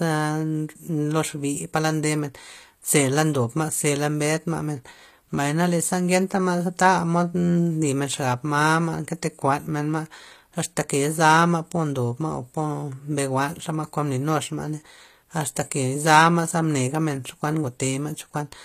za loxbi' palad ndemen zela ndob ma' zela mbed ma' men, mbay leza ngenta ma'za taga mod nly men xab ma ma' nke te kuan men ma' asta ke yezalma' po ndo ma' o po mbe jwa'nxa ma kuan mbli nuxa ma', asta ke yozalma' ze negamen kuan ngo te ma' cho kuan